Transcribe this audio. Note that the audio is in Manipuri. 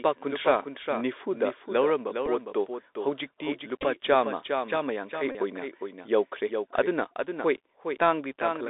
ꯂꯨꯄꯥ ꯀꯨꯟꯊ꯭ꯔꯥ ꯅꯤꯐꯨꯗ ꯂꯧꯔꯝꯕ ꯄꯣꯠꯇꯣ ꯍꯧꯖꯤꯛꯇꯤ ꯂꯨꯄꯥ ꯆꯥꯝꯃ ꯆꯥꯝꯃ ꯌꯥꯡꯈꯩ ꯑꯣꯏꯅ ꯌꯧꯈ꯭ꯔꯦ ꯑꯗꯨꯅ ꯍꯣꯏ ꯇꯥꯡꯗꯤ ꯇꯥꯡꯈꯠꯂꯛꯄ